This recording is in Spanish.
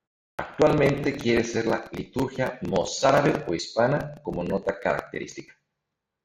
Actualmente quiere ser la liturgia mozárabe o hispana, como nota característica.